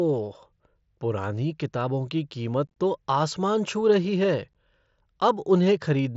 ओह! पुरानी किताबों की कीमत तो आसमान छू रही है। अब उन्हें खरीदना